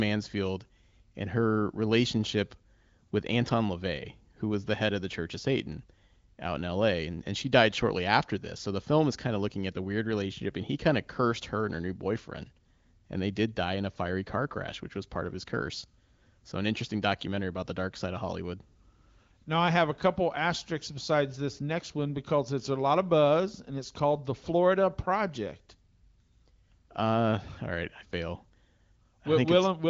Mansfield and her relationship with Anton LaVey, who was the head of the Church of Satan out in LA and, and she died shortly after this. So the film is kind of looking at the weird relationship and he kind of cursed her and her new boyfriend. And they did die in a fiery car crash, which was part of his curse. So an interesting documentary about the dark side of Hollywood. Now I have a couple asterisks besides this next one because it's a lot of buzz and it's called the Florida Project. Uh, all right, I fail. I Will, Willem it's,